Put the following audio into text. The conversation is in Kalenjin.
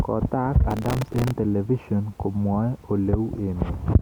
Kotaak Adams eng television komwae oleu emet